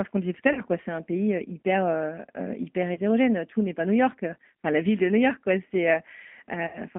ce qu'on disait tout à l'heure. Quoi. C'est un pays hyper, hyper hétérogène. Tout n'est pas New York. Enfin, la ville de New York, quoi. C'est,